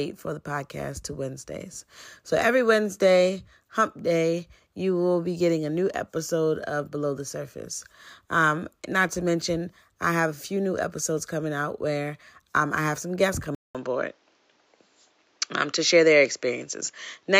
date for the podcast to Wednesdays. So every Wednesday, hump day, you will be getting a new episode of Below the Surface. Um, not to mention, I have a few new episodes coming out where um, I have some guests coming on board. Um, to share their experiences.